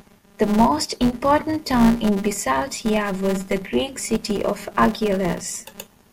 The most important town in Bisaltia was the Greek city of Argilus.